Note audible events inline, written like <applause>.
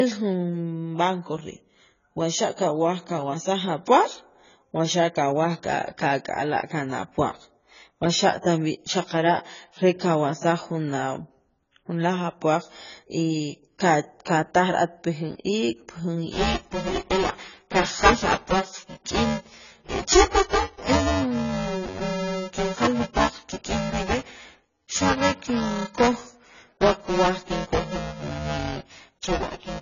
el jun <hesitation> banco rii' wa xa' kawaj kawalsaj apuwaq wa xa' kawaj kak'la' kaan apuwaq wuxa' tamb'i xaqara' re kawalsajjun laj apuwaq <hesitation> ka kajtaj ra'at pi jun iik', pi jun iik' ela' qajal apuwaq kik'in che ripatan e jun <hesitation> kinjal nipuwaq kik'in ribe' xa' re kinkoj wakuwaj kinkoj nichewa'